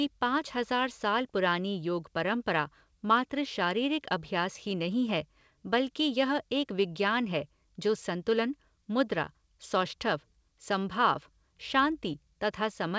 कि पाँच हजार साल पुरानी योग परम्परा मात्र शारीरिक अभ्यास ही नहीं है बल्कि यह एक विज्ञान है जो संतुलन, मुद्रा, सौष्ठव, समभाव, शांति तथा समन्वय